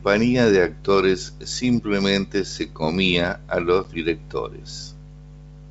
compañía de actores simplemente se "comía" a los directores.